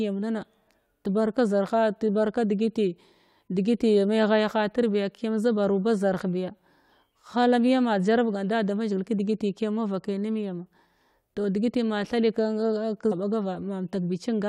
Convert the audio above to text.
Kiyam nana tabarka zarha təbaka degiti degiti me ghayahatr biya hala miyama jarabgan da. Da mazhigil. Kədegiti kiyam mavakai nim yama toh degiti ma thali kann-kizig kann ɓagava m mtakbi cin